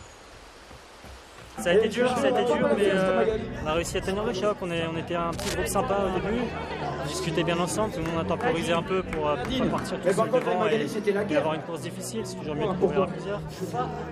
Ça a été dur, ça a été dur, mais euh, on a réussi à tenir le choc. On, était un petit groupe sympa au début. On discutait bien ensemble, tout le monde a temporisé un peu pour, euh, pour partir tout seul devant et, avoir une course difficile. C'est toujours mieux ah, de courir à plusieurs.